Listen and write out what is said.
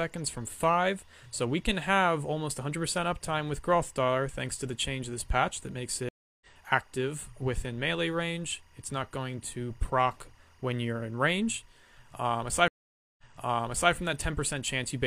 seconds from 5, so we can have almost 100% uptime with Grothdarr thanks to the change of this patch that makes active within melee range. It's not going to proc when you're in range. Um, aside from that 10% chance, you